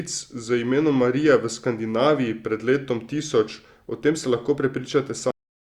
z imenom Marija v Skandinaviji pred letom tisoč, o tem se lahko prepričate